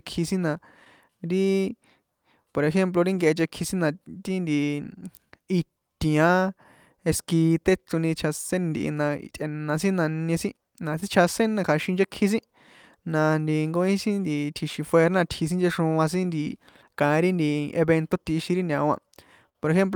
nchekji sin na ri por ejemplo ri nkehe nchekji sin na ti nti iti̱n aá esquite ichroni chjaséni ntihi na tꞌe̱na sin na inie sin na ti sin chajséni na kja̱xin nchekji sin na nti nkojin sin nti tji̱xi̱n fuera na itji sin sinchexroan sin nti kaín ri evento tꞌixin ri ñao a por ejemplo